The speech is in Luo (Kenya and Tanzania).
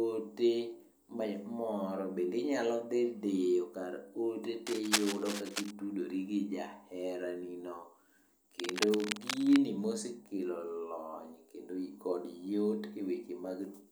ote moro bende inyalo dhi diyo kar ote tiyudo kaka itudori gi jaheranino. Kendo gini mosekelo lony kendo kod yot e weche mag